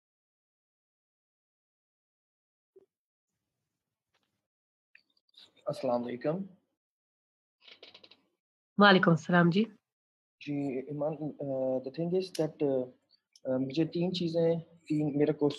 assalamu alaikum wa alaikum ji ji Eman the thing is that मुझे तीन चीज़ें तीन मेरा क्वेश्चन